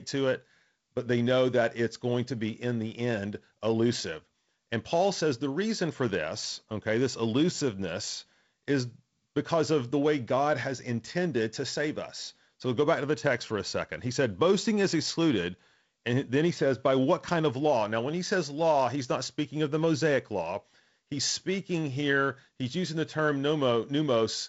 to it, but they know that it's going to be in the end elusive. And Paul says the reason for this, okay, this elusiveness is because of the way God has intended to save us. So we'll go back to the text for a second. He said, boasting is excluded. And then he says, by what kind of law? Now, when he says law, he's not speaking of the Mosaic law. He's speaking here, he's using the term nomo, nomos